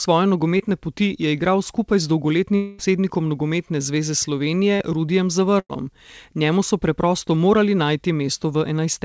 svoje nogometne poti je igral skupaj z dolgoletnim predsednikom Nogometne zveze Slovenije Rudijem Zavrlom: 'Njemu so preprosto morali najti mesto v